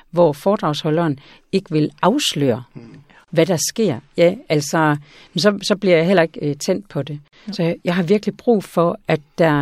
hvor foredragsholderen ikke vil afsløre, mm hvad der sker. Ja, altså, så, så bliver jeg heller ikke øh, tændt på det. Ja. Så jeg, jeg har virkelig brug for, at, der,